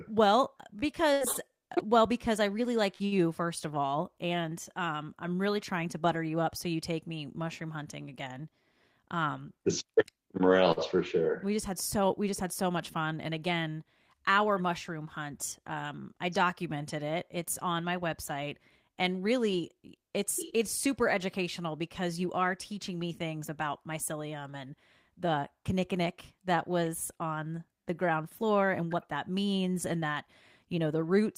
Well, because well because i really like you first of all and um, i'm really trying to butter you up so you take me mushroom hunting again um, the morels for sure we just had so we just had so much fun and again our mushroom hunt um, i documented it it's on my website and really it's it's super educational because you are teaching me things about mycelium and the kinnikinick that was on the ground floor and what that means and that you know the roots